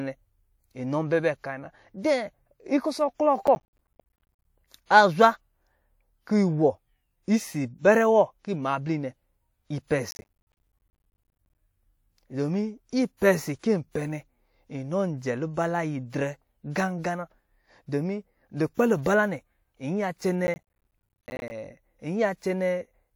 nɛ inɔ bɛ bɛ ka na ikɔsɔklɔ kɔ̄, a zwa ki wɔ issi bɛrɛ wɔ kiyi ma bli yi nɛ, ipɛ sii dɔmin, ipɛ si kiyi pɛ nɛ, inɔ jɛ lubala yi drɛ gagan na, dɔmin, lukpɛ lubala nɛ iyiya cɛnɛ iyiya cɛnɛ